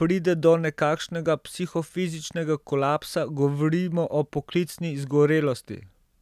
pride do nekakšnega psihofizičnega kolapsa, govorimo o poklicni izgorelosti.